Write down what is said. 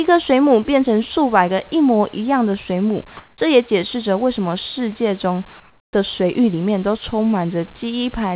个水母变成数百个一模一样的水母，这也解释着为什么世界中的水域里面都充满着基一排